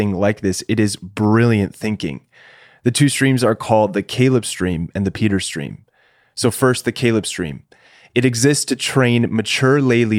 like this. It is brilliant thinking. The two streams are called the Caleb stream and the Peter stream. So, first, the Caleb stream. It exists to train mature lay